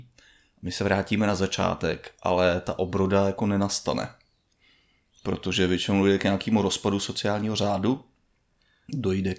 my se vrátíme na začátek, ale ta obroda jako nenastane. Protože většinou dojde k nějakému rozpadu sociálního řádu, dojde